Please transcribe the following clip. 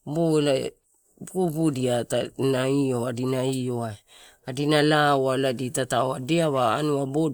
bo elae pupudia ta na io adina ioai. Adina lao ladi bo